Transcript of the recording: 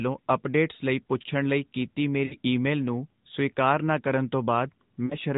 updates ਲਈ ਪੁੱਛਣ ਲਈ ਕੀਤੀ ਮੇਰੀ ਈਮੇਲ ਨੂੰ ਸਵੀਕਾਰ ਨਾ ਕਰਨ ਤੋਂ ਬਾਅਦ ਮੈਂ